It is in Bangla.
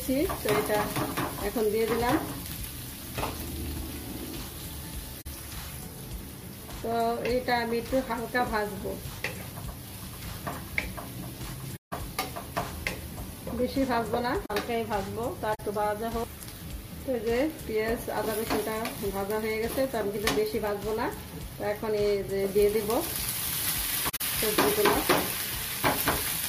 তো এটা এখন দিয়ে দিলাম তো এটা আমি একটু হালকা ভাজবো বেশি ভাজবো না হালকাই ভাজবো তার তো ভাজা হোক তো যে পেঁয়াজ আদা রসুনটা ভাজা হয়ে গেছে তো আমি কিন্তু বেশি ভাজবো না তো এখন এই যে দিয়ে দিব সবজিগুলো